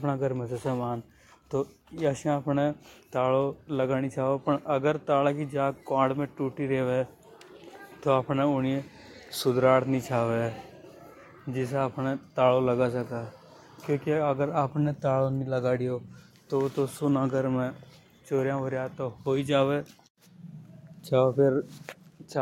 चोरी हो जावे। ऊनिय सुधरा नि छावै जिसे आफ़न तलों लगा सका। क्योंकि अगर आफ़न तालों नि लगायो तो सुना घर ने चोरियां तो हो ही जावे। छाव फेर